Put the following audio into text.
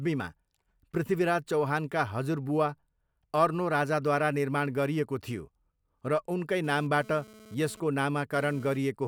इस्वीमा पृथ्वीराज चौहानका हजुरबुवा अर्नोराजाद्वारा निर्माण गरिएको थियो र उनकै नामबाट यसको नामाकरण गरिएको